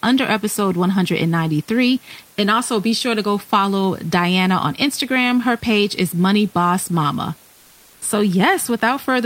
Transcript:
under episode 193. And also be sure to go follow Diana on Instagram. Her page is Money Boss Mama. So, yes, without further